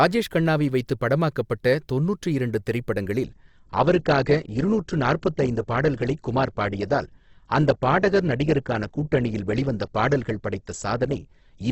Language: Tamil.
ராஜேஷ் கண்ணாவை வைத்துப் படமாக்கப்பட்ட தொண்ணூற்று இரண்டு திரைப்படங்களில் அவருக்காக இருநூற்று நாற்பத்து ஐந்து பாடல்களைக் குமார் பாடியதால் அந்த பாடகர் நடிகருக்கான கூட்டணியில் வெளிவந்த பாடல்கள் படைத்த சாதனை